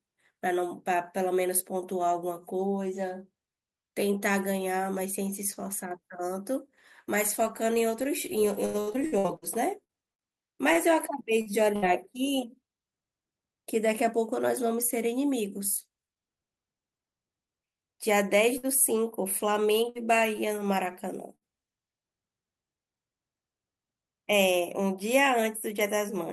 para não, para pelo menos pontuar alguma coisa, tentar ganhar, mas sem se esforçar tanto, mas focando em outros, em, em outros jogos, né? Mas eu acabei de olhar aqui que daqui a pouco nós vamos ser inimigos. Dia 10 do 5, Flamengo e Bahia no Maracanã. É, um dia antes do Dia das